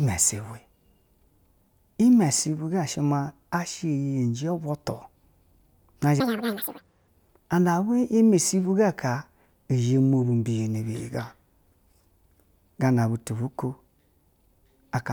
ɛma isebwe ɛma isebwe ga shi ma asha iyi nja butu na zha ɛ zha hien bu ga ɛma isebwe, an then abu ɛme isebwe ga ka’a zha ma bi biyono beyi ga, gana butu iko